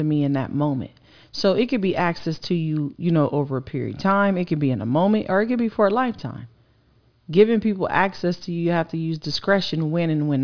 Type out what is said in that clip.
me in that moment. So it could be access to you, you know, over a period of time. It could be in a moment or it could be for a lifetime. Giving people access to you, you have to use discretion when and when